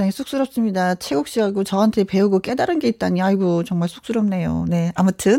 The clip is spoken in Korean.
쑥스럽습니다. 최국 씨하고 저한테 배우고 깨달은 게 있다니, 아이고, 정말 쑥스럽네요. 네. 아무튼,